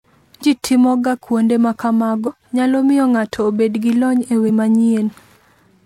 ji timoga kuonde ma kamago nyalo miyo ng'ato obed gi lony e manyien.